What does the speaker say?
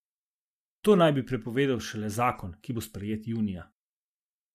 To naj bi prepovedal šele zakon, ki bo sprejet junija.